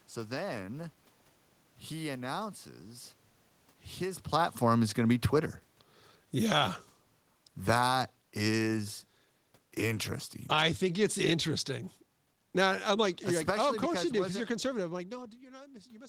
So then he announces his platform is going to be Twitter. Yeah. That is interesting. I think it's interesting. Now I'm like, you're like oh, of course you do because you're conservative. I'm like, no, dude, you're not. Miss- you're